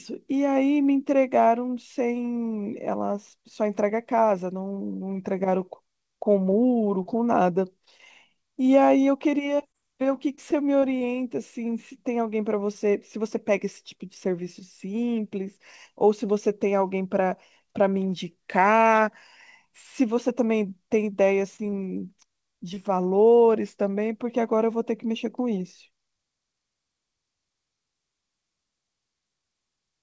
E aí me entregaram sem. Elas só entregam a casa, não, não entregaram co- com muro, com nada. E aí eu queria ver o que que você me orienta, assim, se tem alguém para você, se você pega esse tipo de serviço simples, ou se você tem alguém para para me indicar, se você também tem ideia, assim, de valores também, porque agora eu vou ter que mexer com isso.